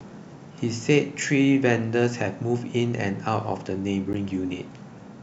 he said three vendors had moved in and out of the neighbouring unit